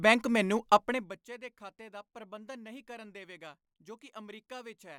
Bank ਮੈਨੂੰ ਆਪਣੇ ਬੱਚੇ ਦੇ ਖਾਤੇ ਦਾ ਪ੍ਰਬੰਧਨ ਨਹੀਂ ਕਰਨ ਦੇਵੇਗਾ ਜੋ ਕਿ ਅਮਰੀਕਾ ਵਿੱਚ ਹੈ।